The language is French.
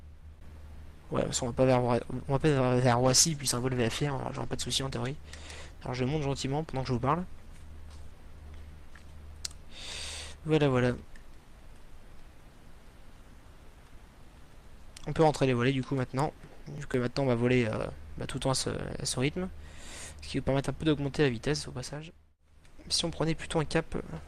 Ouais, parce qu'on va pas vers, on va pas vers Roissy, puis c'est un vol VFR, alors j'aurai pas de soucis en théorie. Alors je monte gentiment pendant que je vous parle. Voilà, voilà. On peut rentrer les volets du coup maintenant, vu que maintenant on va voler euh, bah, tout le temps à ce, rythme, ce qui va permettre un peu d'augmenter la vitesse au passage. Si on prenait plutôt un cap, euh,